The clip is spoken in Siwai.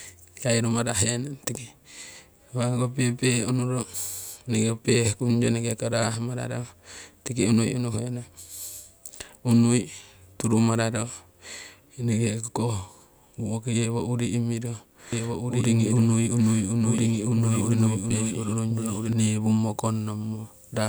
kairu marahe nong tiki. Nawa'ko pehpeh unuro enekeko peh kungyo enekeko rahmararo tiki unui unuhenong unui turu mararo eneke ko woki yewo uuri imiro, urigi unui unui rono urinopo pehkuru rungyo newummo kongnommo rah